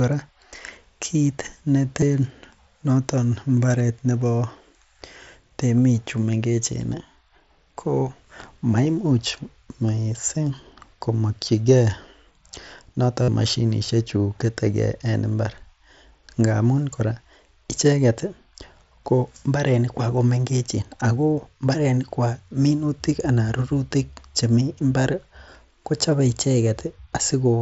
kore mbaret komaimuch missing komakyinge mashinisiek choto chuketege en imbar ngamun koroita mbarenik chuton komengechen ago mbarenik kuag anan minutik chemi mbar kochabe icheket